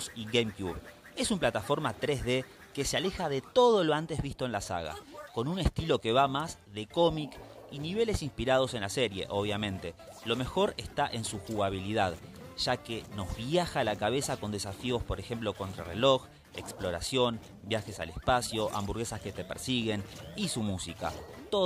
y GameCube. Es una plataforma 3D que se aleja de todo lo antes visto en la saga, con un estilo que va más de cómic y niveles inspirados en la serie, obviamente. Lo mejor está en su jugabilidad, ya que nos viaja a la cabeza con desafíos, por ejemplo, contra reloj exploración, viajes al espacio, hamburguesas que te persiguen y su música.